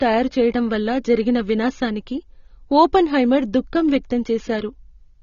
తయారు చేయటం వల్ల జరిగిన వినాశానికి ఒపెన్హైమర్ దుఖం వ్యక్తం చేశారు.